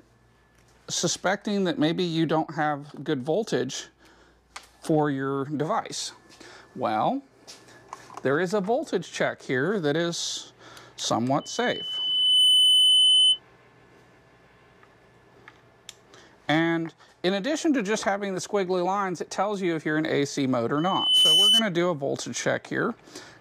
suspecting that maybe you don't have good voltage for your device. Well, there is a voltage check here that is somewhat safe. And in addition to just having the squiggly lines, it tells you if you're in AC mode or not. So we're going to do a voltage check here.